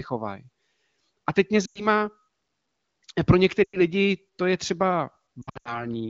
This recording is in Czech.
chovají. A teď mě zajímá, e, pro některý lidi to je třeba banální,